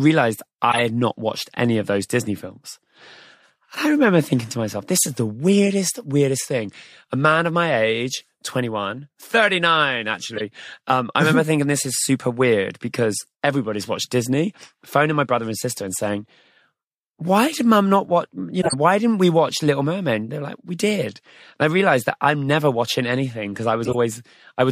realized I had not watched any of those Disney films. I remember thinking to myself, this is the weirdest, weirdest thing. A man of my age, 21, 39, actually. Um, I remember thinking this is super weird because everybody's watched Disney, phoning my brother and sister and saying, why did mum not watch, you know, why didn't we watch Little Mermaid? They're like, we did. And I realized that I'm never watching anything because I was always, I would